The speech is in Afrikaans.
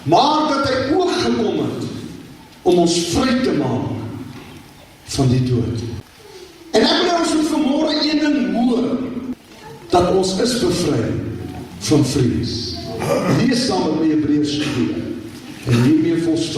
maar dat hy ook gekom het om ons vry te maak van die dood. En ek wil ons vanmorgen een ding hoor, dat ons is bevry van vrees. Lees saam met Hebreërs 2 en neem mee volstaan.